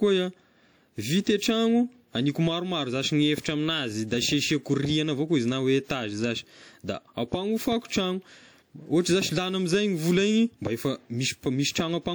koa iahy, vita e tragno hagniko maromaro zashy ny efitra aminazy da aseseko rihagna avao koa izy na hoe etagy zashy, da ampanofako tragno, ohatry zashy lany amizay igny vola igny mba efa misy mpa- trano